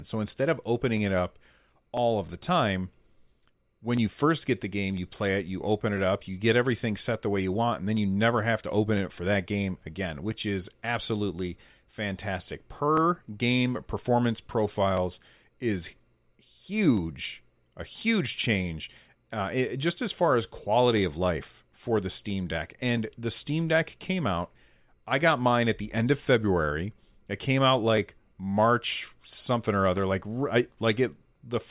So instead of opening it up all of the time, when you first get the game, you play it, you open it up, you get everything set the way you want, and then you never have to open it for that game again, which is absolutely fantastic. Per game performance profiles is huge, a huge change, uh, it, just as far as quality of life for the Steam Deck. And the Steam Deck came out. I got mine at the end of February. It came out like March something or other. Like right, like it. The